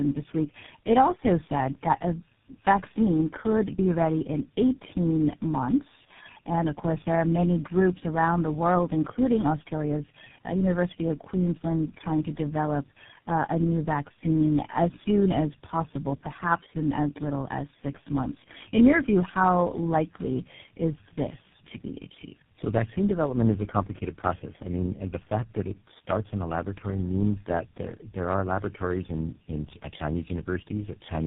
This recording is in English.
this week. It also said that a vaccine could be ready in 18 months. And of course, there are many groups around the world, including Australia's uh, University of Queensland, trying to develop uh, a new vaccine as soon as possible, perhaps in as little as six months. In your view, how likely is this to be achieved? So, vaccine development is a complicated process. I mean, and the fact that it starts in a laboratory means that there there are laboratories in, in at Chinese universities, at Chinese